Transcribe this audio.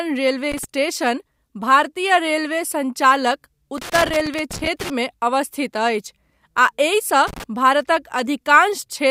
railway station, भारतीय railway सञ्जालक, उत्तर रेलवे क्षेत्रमे अवस्थित अछि, आ एहिसँ भारतक अधिकांश क्षेत्र